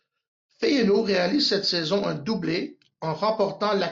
Feyenoord réalise cette saison un doublé en remportant la